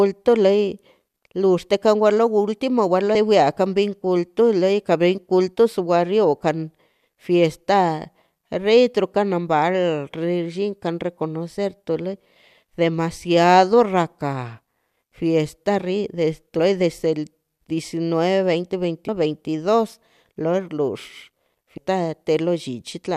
kulto lei lux te ka ultimo wa de lo lia ka bin kulto lei ka bin kulto subario kan fiesta retro kanan ba al ririnlli reconocer tole demasiado rraka fiesta rri esto li dese diecinueve veinte veintiuno veintidos lor lux fiesta de lo llichi klan